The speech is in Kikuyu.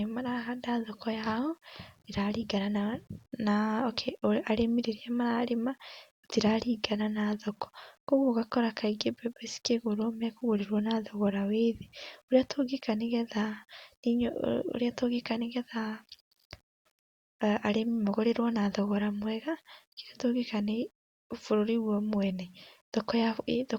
marahanda thoko yao iraringana na, arĩmi rĩrĩa mararima gũtiraringana na thoko kwaũguo ũgakora kaĩngĩ mbembe cĩkĩgũrwo mekũgũrĩrwo na thogora wĩ thĩĩ. Ũrĩa tũngĩka nĩgetha, ũrĩa tũngĩka nĩgetha arĩmi magũrĩrwo na thogora mwega kĩrĩa tũngĩka nĩ bũrũri gwo mwene thoko